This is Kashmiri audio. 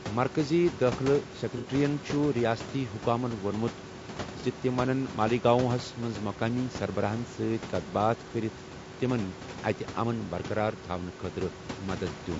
مرکٔزی دٲخلہٕ سیٚکریٹرٛیَن چُھ رِیٲستی حُکامن ووٚنمُت زِ تِم ونن مالیگاوں ہس منٛز مُقٲمی سربَراہن سۭتۍ کَتھ باتھ كرِتھ تِمن اَتہِ اَمن برقَرار تھاونہٕ خٲطرٕ مَدد دِیُن